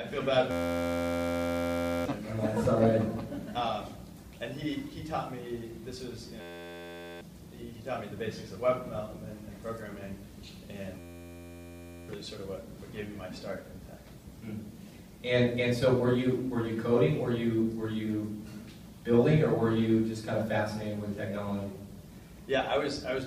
feel bad, but name. That's all right. Um, and he, he taught me, this was, you he, he taught me the basics of web development and programming, and really sort of what, what gave me my start in tech. Mm. And and so were you were you coding? Were you were you building, or were you just kind of fascinated with technology? Yeah, I was I was